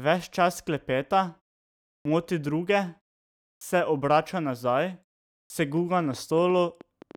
Ves čas klepeta, moti druge, se obrača nazaj, se guga na stolu,